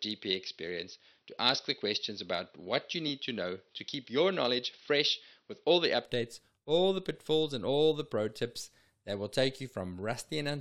GP experience to ask the questions about what you need to know to keep your knowledge fresh with all the updates, all the pitfalls, and all the pro tips that will take you from rusty and